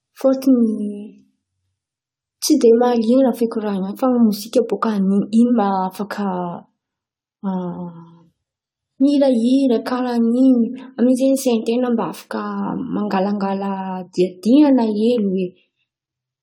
Fôtony tsy de mahalian̈a feky raha in̈y. Fa ny mozika bôka in̈y mba afaka mihirahira karà in̈y. Amin’ny sain̈y ten̈a mba afaka mangalangala diandian̈a ely oe.